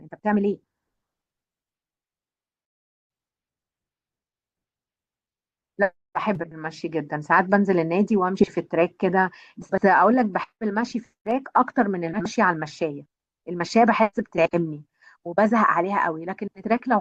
انت بتعمل ايه لا بحب المشي جدا ساعات بنزل النادي وامشي في التراك كده بس اقول لك بحب المشي في التراك اكتر من المشي على المشايه المشايه بحس بتتعبني وبزهق عليها قوي لكن التراك لو